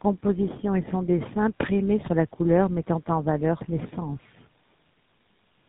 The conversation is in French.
composition et son dessin primait sur la couleur mettant en valeur les sens.